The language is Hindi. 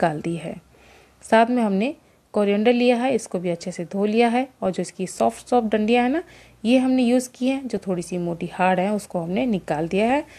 निकाल दी है साथ में हमने कोरिएंडर लिया है इसको भी अच्छे से धो लिया है और जो इसकी सॉफ्ट सॉफ्ट डंडियाँ हैं ना ये हमने यूज़ की हैं जो थोड़ी सी मोटी हार्ड है उसको हमने निकाल दिया है